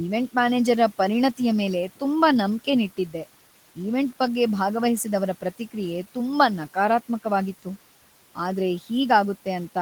event ಮ್ಯಾನೇಜರ್ರ ಪರಿಣತಿಯ ಮೇಲೆ ತುಂಬಾ ನಂಬಿಕೆನ್ ಇಟ್ಟಿದ್ದೆ ಈವೆಂಟ್ ಬಗ್ಗೆ ಭಾಗವಹಿಸಿದವ್ರ ಪ್ರತಿಕ್ರಿಯೆ ತುಂಬಾ ನಕಾರಾತ್ಮಕವಾಗಿತ್ತು, ಆದ್ರೆ ಹೀಗ್ ಆಗುತ್ತೆ ಅಂತ